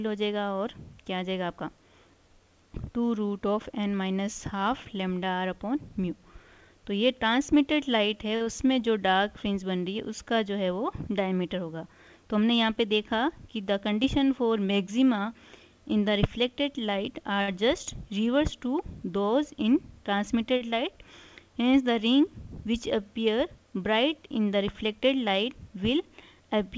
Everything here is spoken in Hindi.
हो जाएगा और क्या आ जाएगा आपका two root of N minus half lambda are upon mu तो ये ट्रांसमिटेड लाइट है उसमें जो डार्क फ्रिंज बन रही है उसका जो है वो डायमीटर होगा तो हमने यहाँ पे देखा कि the condition for maxima in the reflected light are just reverse to those in transmitted light is the ring which appear bright in the reflected light will appear